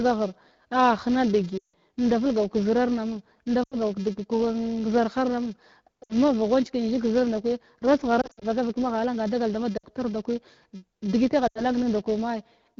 agha həna da gyəy da vəlgaw ka zərar mən da vəlgaw kən ka zarhar amən ma vagh wa njkən njəng ka zəra ndakwəy rasgha-rasg ka vaka-vakəy maha langan dagal dama doctar nda kwəy dəgət agha lang nən ndakwanəy may